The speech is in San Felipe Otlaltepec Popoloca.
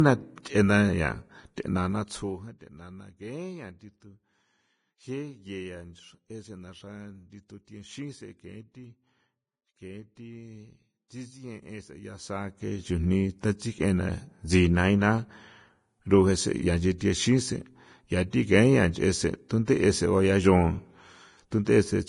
jina nchena nchaa thenana tjsu thenana yeña je nchaa see na icha xra kuthixii se thi ge'e nthi ge'e nthi tsjien ya saa chujni ta sikena rujese xisen ncha thi kain see dunthese nchon thunthe se